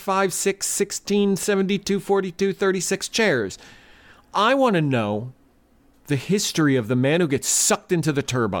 5, 6, 16, 72, 42, 36 chairs. I want to know the history of the man who gets sucked into the turbine.